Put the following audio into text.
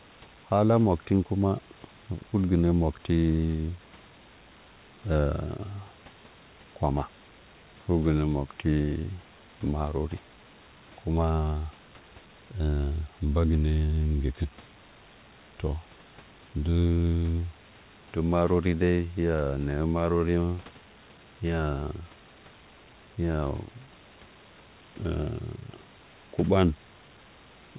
hala makutin ku ma huɗgɨ nɚ ma kuti koma huɗgɨ nɚ ma kuti marove kuma bagɨna gɚkin to ndɨ marore dai hiya nɚhɚɚ marorem hiya kuban